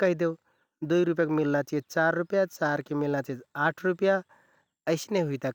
कैहदेउ दुइ रुपयाक मिल्ना चिझ चार रुपया, चारके मिलना चिझ आठ रुपया । अइसने हुइता